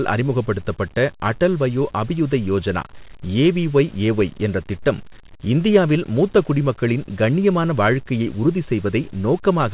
அறிமுகப்படுத்தப்பட்ட அடல் வயோ அபியுதய் யோஜனா ஏவிஒய்ஏஒய் என்ற திட்டம் இந்தியாவில் மூத்த குடிமக்களின் கண்ணியமான வாழ்க்கையை உறுதி செய்வதை நோக்கமாகக்